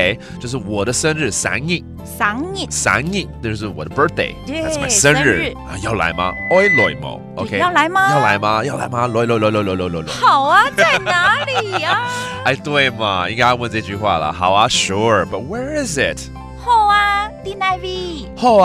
就是我的生日，生日，生日，那就是我的 birthday。That's my 生日啊，要来吗？爱来吗？OK，要来吗？要来吗？要来吗？来来来来来来来来！好啊，在哪里啊？哎，对嘛，应该要问这句话了。好啊，Sure，but where is it？好啊，D N I V。好